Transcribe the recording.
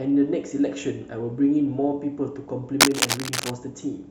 and in the next election I will be bringing in more people to complement and reinforce that team